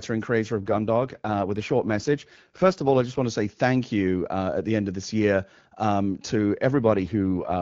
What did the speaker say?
and creator of Gundog, uh, with a short message. First of all, I just want to say thank you uh, at the end of this year um, to everybody who